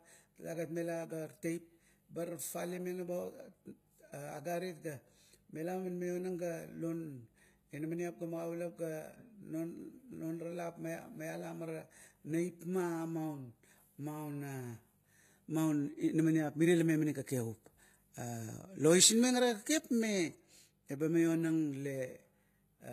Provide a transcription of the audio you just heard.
talagat mela ga teip, bar fafalemeng na bauot agarit ga, bar mela maionang ga ninamaniap ga magaulap, non ara lap mamalam ara neap maun non ara neap maun non inamaniap. Mire la memaing kekevup. La iosinmeng ara kekep me, meba temameng le